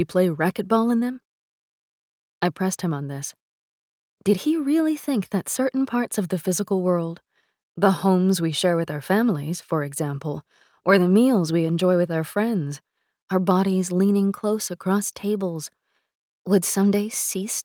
play racquetball in them? I pressed him on this. Did he really think that certain parts of the physical world, the homes we share with our families, for example, or the meals we enjoy with our friends, our bodies leaning close across tables, would someday cease